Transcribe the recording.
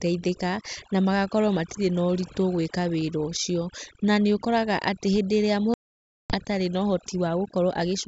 magĩteithĩka na magakorwo matirĩ na ũritũ gwĩka wĩra ũcio. Na nĩũkoraga atĩ hĩndĩ ĩrĩa atarĩ na ũhoti wa gũkorwo